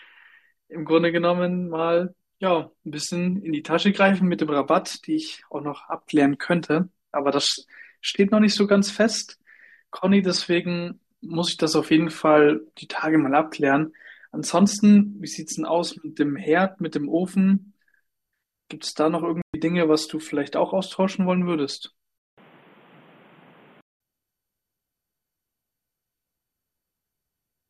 im Grunde genommen mal ja, ein bisschen in die Tasche greifen mit dem Rabatt, die ich auch noch abklären könnte. Aber das steht noch nicht so ganz fest, Conny, deswegen muss ich das auf jeden Fall die Tage mal abklären. Ansonsten, wie sieht's denn aus mit dem Herd, mit dem Ofen? Gibt es da noch irgendwie Dinge, was du vielleicht auch austauschen wollen würdest?